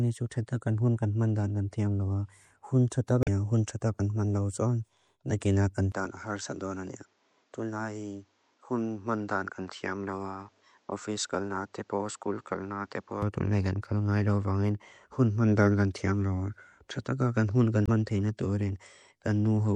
tsu theta kan hún kanthman dan kanthiam lawa. Hún tsa taben ia, hún tsa taben kanthman lau zon, na kina kanthdan aharsa duran ia. Tunlai hún man dan kanthiam lawa. Ofis kalna tepo, skul kalna tepo, tunlai kanth kalnai lawa vain, hún man dar kanthiam lawa. Tsa taka kan hún kanthman teina durin. Dan nu